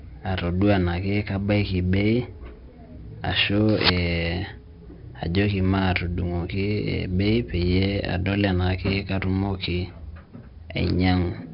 atodua enakebaiki bei, ashu ajoki matudung'oki bei peyie adol enaa katumoki ainyang'u.